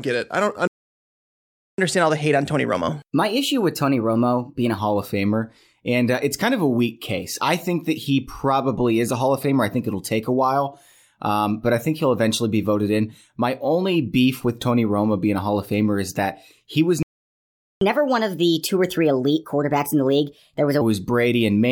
get it. I don't understand all the hate on Tony Romo. My issue with Tony Romo being a Hall of Famer. And uh, it's kind of a weak case. I think that he probably is a Hall of Famer. I think it'll take a while. Um, but I think he'll eventually be voted in. My only beef with Tony Romo being a Hall of Famer is that he was never one of the two or three elite quarterbacks in the league. There was always Brady and